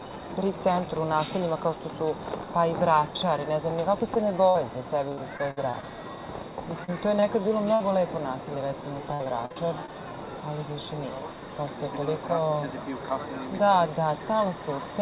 pri centru, u naseljima kao što su pa i vračari, ne znam, kako se ne boje za sebe i za svoj grad. Mislim, to je nekad bilo mnogo lepo naselje, recimo taj vračar, ali više nije prosto je toliko... Da, da, stalo su u